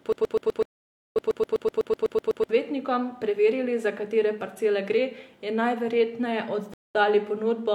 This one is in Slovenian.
odvetnikom, preverili, za katere parcele gre in najverjetneje oddali ponudbo,